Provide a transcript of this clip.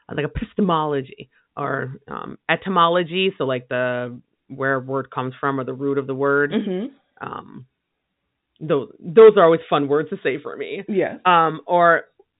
like epistemology or um, etymology, so like the where a word comes from or the root of the word. Mm-hmm. Um, those those are always fun words to say for me. Yes. Um, or